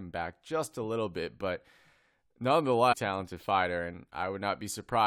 him back just a little bit, but. Nonetheless, talented fighter, and I would not be surprised